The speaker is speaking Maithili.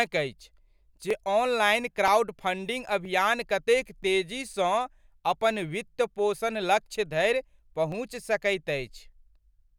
अछि जे ऑनलाइन क्राउडफंडिंग अभियान कतेक तेजीसँ अपन वित्तपोषण लक्ष्य धरि पहुँचि सकैत अछि।